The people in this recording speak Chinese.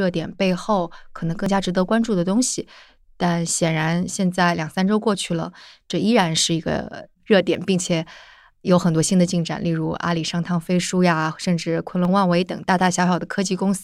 热点背后可能更加值得关注的东西。但显然，现在两三周过去了，这依然是一个。热点，并且有很多新的进展，例如阿里、商汤、飞书呀，甚至昆仑万维等大大小小的科技公